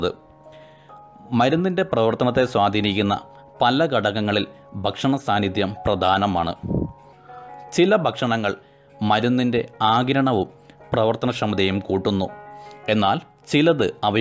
മരുന്നിൻ്റെ പ്രവർത്തനത്തെ സ്വാധീനിക്കുന്ന പല ഘടകങ്ങളിൽ ഭക്ഷണ സാന്നിധ്യം പ്രധാനമാണ് ചില ഭക്ഷണങ്ങൾ മരുന്നിൻ്റെ ആകിരണവും പ്രവർത്തനക്ഷമതയും കൂട്ടുന്നു എന്നാൽ ചിലത്